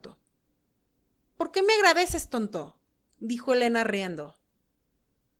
¿Por qué me agradeces, tonto? dijo Elena riendo.